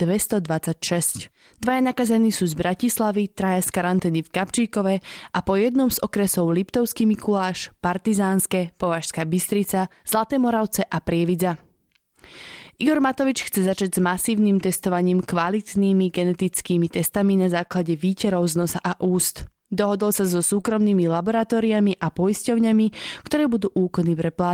226. Dvaja nakazení sú z Bratislavy, traja z karantény v Kapčíkove a po jednom z okresov Liptovský Mikuláš, Partizánske, Považská Bystrica, Zlaté Moravce a Prievidza. Igor Matovič chce začať s masívnym testovaním kvalitnými genetickými testami na základe výterov z nosa a úst. Dohodol sa so súkromnými laboratóriami a poisťovňami, ktoré budú úkony